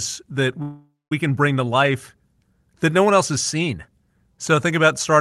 that we can bring to life that no one else has seen. So think about starting